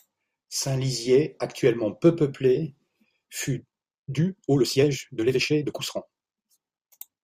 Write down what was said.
Saint-Lizier, actuellement peu peuplée, fut du au le siège de l'évêché du Couserans.